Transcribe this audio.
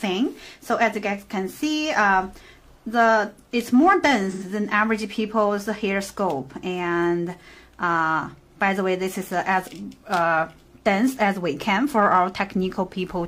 thin. So as you guys can see, um, the it's more dense than average people's hair scope. And uh, by the way, this is uh, as uh, dense as we can for our technical people